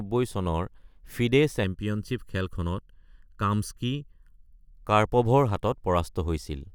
চনৰ FIDE championship খেলখনত Kamsky কাৰ্পভৰ হাতত পৰাস্ত হৈছিল।